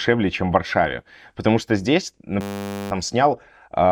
дешевле, чем в Варшаве. Потому что здесь, например, там снял а,